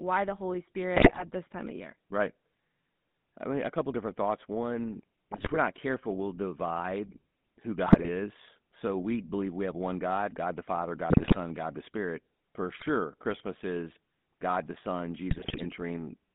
why the Holy Spirit at this time of year? Right. I mean, a couple different thoughts. One is if we're not careful, we'll divide who God is. So we believe we have one God God the Father, God the Son, God the Spirit. For sure, Christmas is God the Son, Jesus entering